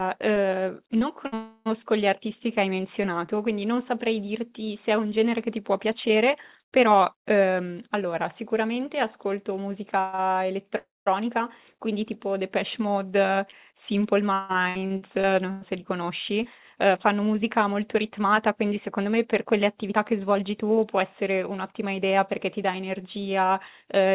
ehm, non conosco gli artisti che hai menzionato, quindi non saprei dirti se è un genere che ti può piacere, però, ehm, allora, sicuramente ascolto musica elettronica, quindi tipo Depeche Mode, Simple Minds, eh, non so se li conosci, eh, fanno musica molto ritmata, quindi secondo me per quelle attività che svolgi tu può essere un'ottima idea perché ti dà energia, eh,